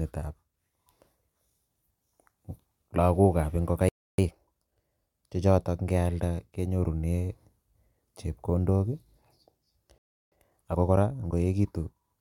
lokunetab lagokab ingokaik che chotok kealda kenyorune chepkondok ako kora ngoekitu